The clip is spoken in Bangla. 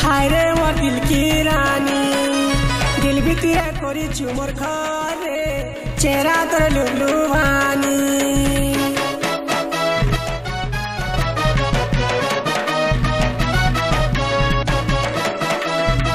হায়রে মোর দিল কি রানী দিল ভিতরে করিছু মোর ঘরে চেহারা তোর লুলু ভানী